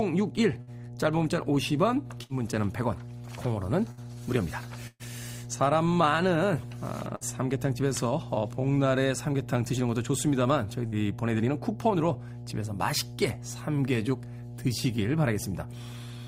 1061 짧은 문자는 50원 긴 문자는 100원 콩으로는 무료입니다. 사람 많은 아, 삼계탕집에서 어, 복날에 삼계탕 드시는 것도 좋습니다만 저희들이 보내드리는 쿠폰으로 집에서 맛있게 삼계죽 드시길 바라겠습니다.